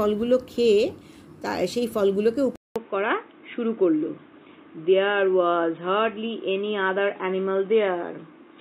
ফলগুলো খেয়ে তা সেই ফলগুলোকে উপভোগ করা শুরু করলো there was hardly any other animal there